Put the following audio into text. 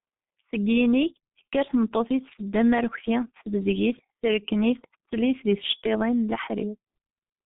Seg yinig, tekker tmeṭṭut-is, teddem arekti, tessebzeg-it, terekn-it, tettel-it deg tceṭṭiḍin n leḥrir.